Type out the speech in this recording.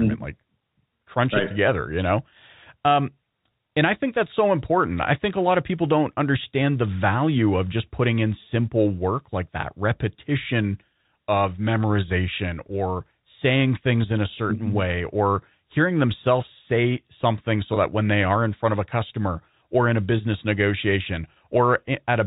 mm-hmm. like crunch right. it together, you know. Um, and I think that's so important. I think a lot of people don't understand the value of just putting in simple work like that, repetition of memorization or saying things in a certain mm-hmm. way or hearing themselves say something so that when they are in front of a customer or in a business negotiation or at a